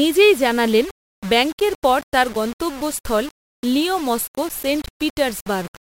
নিজেই জানালেন ব্যাঙ্ককের পর তাঁর গন্তব্যস্থল, লিয়ঁ মস্কো সেন্ট পিটার্সবার্গ